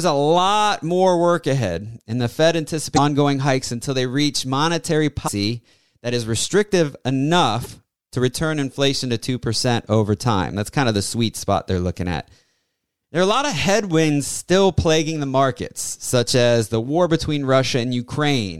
a lot more work ahead, and the Fed anticipates ongoing hikes until they reach monetary policy that is restrictive enough to return inflation to 2% over time. That's kind of the sweet spot they're looking at. There are a lot of headwinds still plaguing the markets, such as the war between Russia and Ukraine,